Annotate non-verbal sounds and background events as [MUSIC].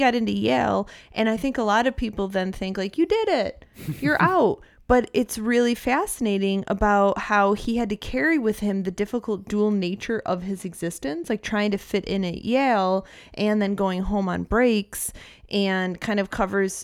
got into Yale. And I think a lot of people then think, like, you did it, you're [LAUGHS] out. But it's really fascinating about how he had to carry with him the difficult dual nature of his existence, like trying to fit in at Yale and then going home on breaks, and kind of covers